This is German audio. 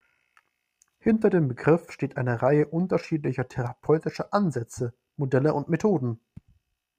Hinter dem Begriff steht eine Reihe unterschiedlicher therapeutischer Ansätze, Modelle und Methoden.